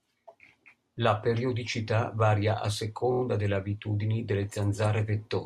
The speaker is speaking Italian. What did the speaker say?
La periodicità varia a seconda delle abitudini delle zanzare vettore.